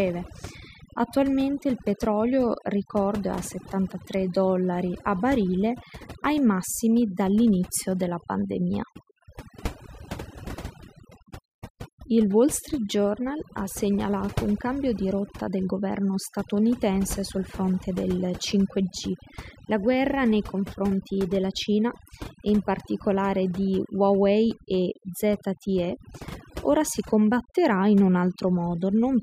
breve. Attualmente il petrolio, ricordo, è a 73 dollari a barile ai massimi dall'inizio della pandemia. Il Wall Street Journal ha segnalato un cambio di rotta del governo statunitense sul fronte del 5G, la guerra nei confronti della Cina e in particolare di Huawei e ZTE ora si combatterà in un altro modo, non